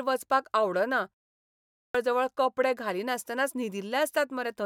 वचपाक आवडना. जवळजवळ कपडे घालिनासतनाच न्हिदिल्ले आसतात मरे